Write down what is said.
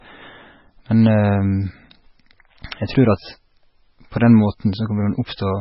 Men jeg tror at på den måten så kommer en oppstå...